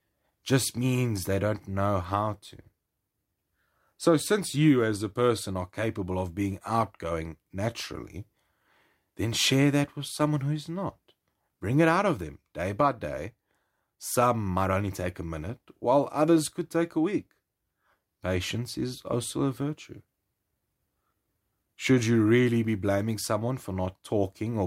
Just means they don't know how to. So, since you as a person are capable of being outgoing naturally, then share that with someone who's not. Bring it out of them day by day. Some might only take a minute, while others could take a week. Patience is also a virtue. Should you really be blaming someone for not talking or